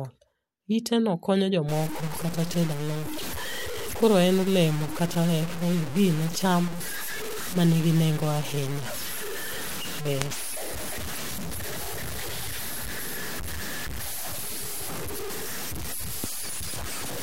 Iteno konyo jomoko kata tedo alot, koro en olemo kata gine cham manigi nengo ahinya, eh.